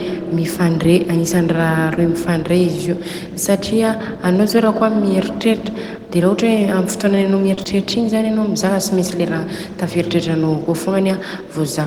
mifandre. Agnisany ra roy mifandre izy io. Satria anô zô rakôa mieritrertra de ra ohatra ka hoe amin'ny fotoanan'ny anô mieritrertra igny zany anô mizak de tsy mentsy lera tafieritreritranô akô fognany an vôzakanô